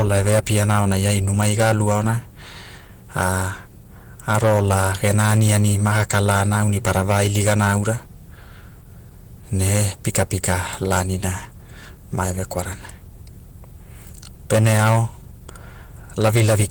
ola e ve apirana aonai ai numai ga aluaona, aaro ola, gena aniani maga kalana aunilimalima vailigana auna, ne pikapika lanina mo e vekwarana. Pene ao lavilavi